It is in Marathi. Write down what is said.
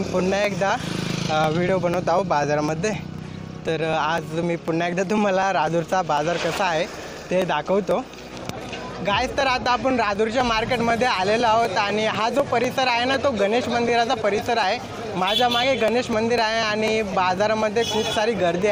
पुन्हा एकदा व्हिडिओ बनवत आहो बाजारामध्ये तर आज मी पुन्हा एकदा तुम्हाला राजूरचा बाजार कसा आहे ते दाखवतो गायच तर आता आपण राजूरच्या मार्केटमध्ये आलेलो आहोत आणि हा जो परिसर आहे ना तो गणेश मंदिराचा परिसर आहे माझ्या मागे गणेश मंदिर आहे आणि बाजारामध्ये खूप सारी गर्दी